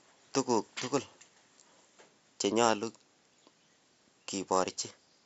tukuk tukul chenyolu kiborchi.